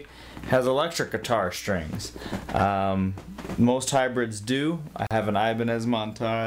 has electric guitar strings. Um, most hybrids do. I have an Ibanez Montage,